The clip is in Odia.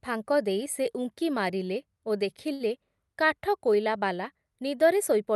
ଫାଙ୍କ ଦେଇ, ସେ ଉଙ୍କିମାରିଲେ, ଓ ଦେଖିଲେ, କାଠକୋଇଲାବାଲା, ନିଦରେ